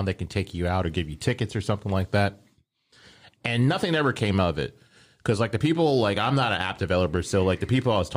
they can take you out or give you tickets or something like that and nothing ever came of it because like the people like I'm not an app developer, so like the people I was